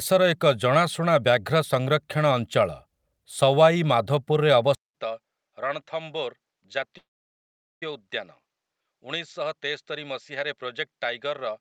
ଦେଶର ଏକ ଜଣାଶୁଣା ବ୍ୟାଘ୍ର ସଂରକ୍ଷଣ ଅଞ୍ଚଳ, ସୱାଇ ମାଧୋପୁରରେ ଅବସ୍ଥିତ ରଣଥମ୍ଭୋର୍ ଜାତୀୟ ଉଦ୍ୟାନ, ଉଣେଇଶଶହତେସ୍ତରି ମସିହାରେ ପ୍ରୋଜେକ୍ଟ ଟାଇଗର୍‌ର ଅଂଶବିଶେଷ